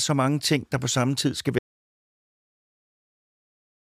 så mange ting, der på samme tid skal